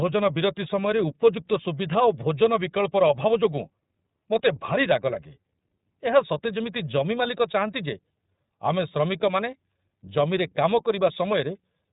ଭୋଜନ ବିରତି ସମୟରେ ଉପଯୁକ୍ତ ସୁବିଧା ଓ ଭୋଜନ ବିକଳ୍ପର ଅଭାବ ଯୋଗୁଁ ମୋତେ ଭାରି ରାଗ ଲାଗେ ଏହା ସତେ ଯେମିତି ଜମି ମାଲିକ ଚାହାଁନ୍ତି ଯେ ଆମେ ଶ୍ରମିକମାନେ ଜମିରେ କାମ କରିବା ସମୟରେ